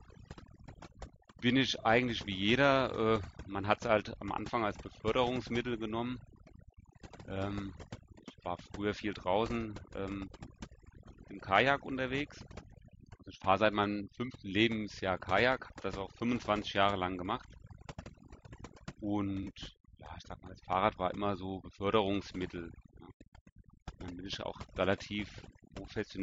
bin ich eigentlich wie jeder. Äh, man hat es halt am Anfang als Beförderungsmittel genommen. Ähm, ich war früher viel draußen ähm, mit dem Kajak unterwegs. Also ich fahre seit meinem fünften Lebensjahr Kajak, habe das auch 25 Jahre lang gemacht. Und ja, ich sag mal, das Fahrrad war immer so Beförderungsmittel. Ne? Und dann bin ich auch relativ professionell